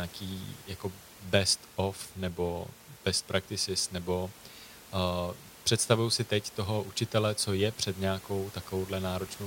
nějaký jako best of nebo best practices nebo uh, představuju si teď toho učitele, co je před nějakou takovouhle náročnou